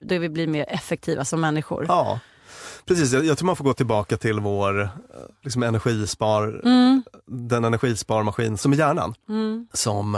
där vi blir mer effektiva som människor. Ja. Precis, jag, jag, tror man får gå tillbaka till vår eh, liksom energispar, mm. den energisparmaskin som är hjärnan. Mm. Som